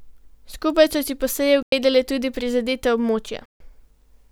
Skupaj so si po seji ogledali tudi prizadeta območja.